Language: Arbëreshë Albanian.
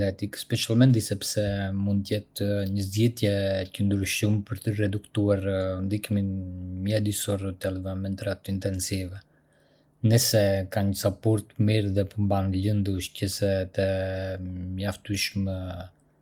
qumështi i tërshërës ose i sojës "qumësht" vete mirë, pasi ato janë alternativa të zakonshme ndaj qumështit shtazor dhe përdoren në mënyra të ngjashme, si për gatim ose me drithëra. Termi "qumësht" është bërë tashmë pjesë e gjuhës së përditshme